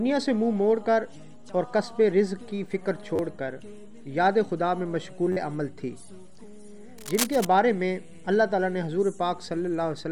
दुनिया से मुंह मोड़कर और कस्बे रिज की फ़िक्र छोड़कर याद खुदा में मशगूल अमल थी जिनके बारे में अल्लाह ताला ने हजूर पाक सल्लल्लाहु अलैहि